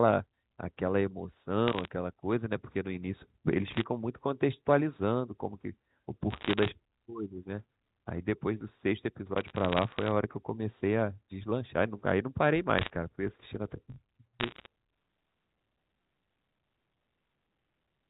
aquela aquela emoção, aquela coisa, né? Porque no início eles ficam muito contextualizando como que o porquê das coisas, né? Aí depois do sexto episódio pra lá foi a hora que eu comecei a deslanchar, e nunca aí não parei mais, cara. Fui assistindo até